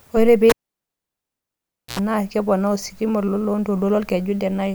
Ore pee naa keponaa ositima toloontoluo lolkeju le Nile